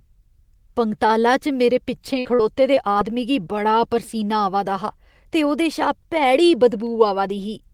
पंगताला च मेरे पिच्छें खड़ोते दे आदमी गी बड़ा परसीनी आवा दा हा ते ओह्दे शा भैड़ी बदबू आवा दी ही।